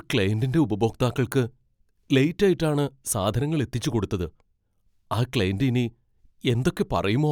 ക്ലയന്റിൻ്റെ ഉപഭോക്താക്കൾക്ക് ലേറ്റ് ആയിട്ടാണ് സാധനങ്ങൾ എത്തിച്ചുകൊടുത്തത്, ആ ക്ലയന്റ് ഇനി എന്തൊക്കെ പറയുമോ